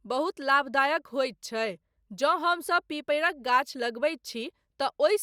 बहुत लाभदायक होइत छै, जँ हमसब पीपरिक गाछ लगबैत छी तँ ओहिसँ